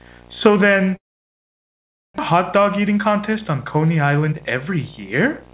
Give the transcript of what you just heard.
So then, a hot dog eating contest on Coney Island every year?